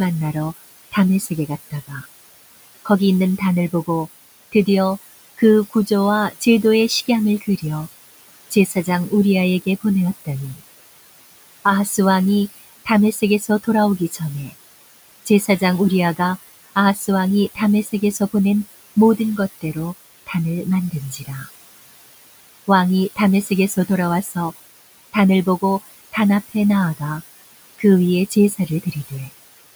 만나러 담의 색에 갔다가 거기 있는 단을 보고 드디어 그 구조와 제도의 식양을 그려 제사장 우리아에게 보내었더니 아하스 왕이 담의색에서 돌아오기 전에 제사장 우리아가 아하스 왕이 담의색에서 보낸 모든 것대로 단을 만든지라 왕이 담의색에서 돌아와서 단을 보고 단 앞에 나아가 그 위에 제사를 드리되